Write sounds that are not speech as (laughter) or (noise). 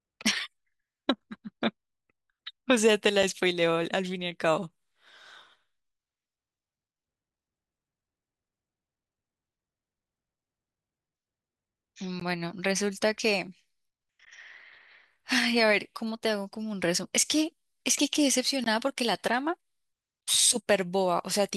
(laughs) O sea, te la spoileo al al fin y al cabo. Bueno, resulta que, ay, a ver, ¿cómo te hago como un resumen? Es que, es que quedé decepcionada porque la trama, súper boba, o sea,